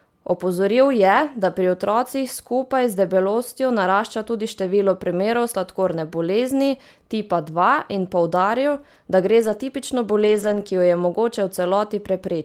Opozoril je, da pri otrocih skupaj z debelostjo narašča tudi število primerov sladkorne bolezni tipa dva, in poudaril, da gre za tipično bolezen, ki jo je mogoče v celoti preprečiti.